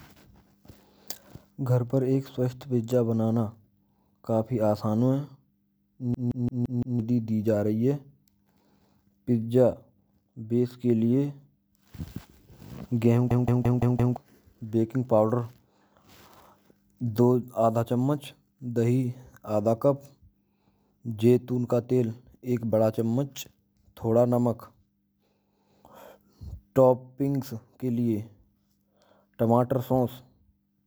Ghar par ek svasth pijja banaana kaaphee aasaan hai. Aala vidhi dee ja rahee hai. Pijja bes ke lie gehoon beking paudar do adha chammach, dahee abaakoop jaitun ka tel, ek bada chhammach thoda namak. Topings ke lie tamaatar sos